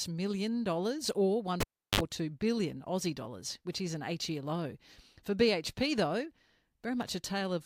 million dollars or 1.42 billion Aussie dollars, which is an eight year low. For BHP, though, very much a tale of